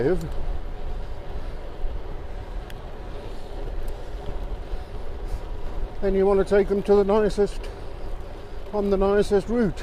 and you want to take them to the nicest on the nicest route